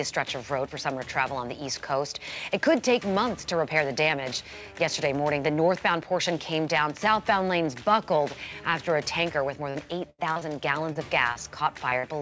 stretch of road for summer travel on the East Coast. It could take months to repair the damage. Yesterday morning, the northbound portion came down. Southbound lanes buckled after a tanker with more than 8,000 gallons of gas caught fire below.